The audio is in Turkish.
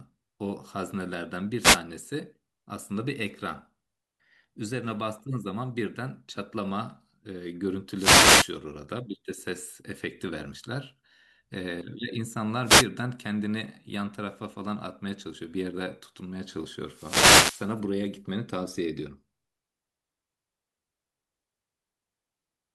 o haznelerden bir tanesi aslında bir ekran. Üzerine bastığın zaman birden çatlama e, görüntüleri oluşuyor orada. Bir de ses efekti vermişler. E, ve insanlar birden kendini yan tarafa falan atmaya çalışıyor. Bir yerde tutunmaya çalışıyor falan. Sana buraya gitmeni tavsiye ediyorum.